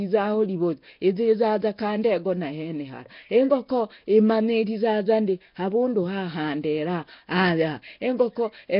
uturizaho nivayu izizaza kanoli egona henehara, engoko imarizandi havundu haa handera hayaa engoko